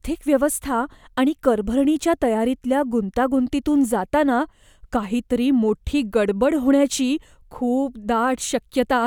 व्यवस्था आणि करभरणीच्या तयारीतल्या गुंतागुंतीतून जाताना काहीतरी मोठी गडबड होण्याची खूप दाट शक्यता